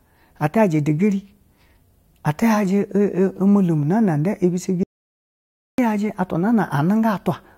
atuyayi edegeri ati yaji o, o, molomu ɛ na na ada ɛbisegeri, yayi atwa na na anuga atwa